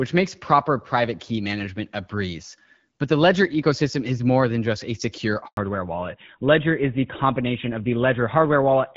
which makes proper private key management a breeze. But the Ledger ecosystem is more than just a secure hardware wallet. Ledger is the combination of the Ledger hardware wallet